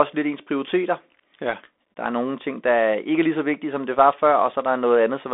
også lidt ens prioriteter. Ja. Der er nogle ting, der ikke er lige så vigtige, som det var før, og så er der noget andet, som